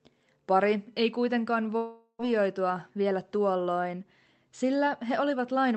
Pari ei kuitenkaan avioitua vielä tuolloin – sillä he olivat lain